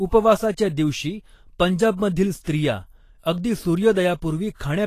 उपवासाच्या दिवशी, पंजाबमधील स्त्रिया अगदी सूर्योदयापूर्वी